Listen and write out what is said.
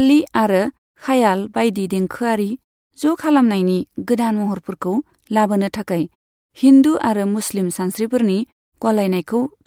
आरो ख्याल बायदि देंखोआरि ज' खालामनायनि गोदान महरफोरखौ लाबोनो थाखाय हिन्दु आरो मुस्लिम सानस्रिफोरनि गलायनायखौ